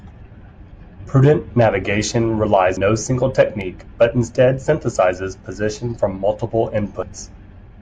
Prudent navigation relies no single technique but instead synthesizes position from multiple inputs.